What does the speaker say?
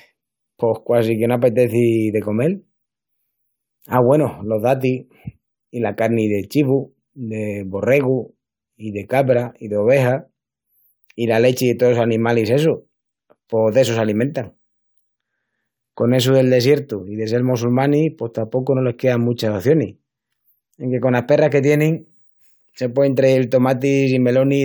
pos quasi que no apeteci de comel. A, güenu, los datis. i la carni de chivu, de borregu, i de cabra, i d'oveja. I la lechi de tolos animalis essus, pos d'essu s'alimentan. Con essu del desiertu i de sel mossulmanis pos tapocu no les quean muchas ocionis, enque conas perras que tienin, se puein trayel tomatis i melonis